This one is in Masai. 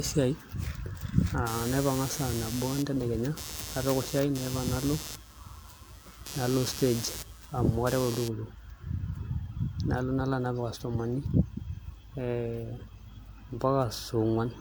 esiai aa naipang'a saa nabo enkakenya atooko shai naipang nalo stage areu oltukutuk nalo nalo anap ircustomani ee mpaka saa onguan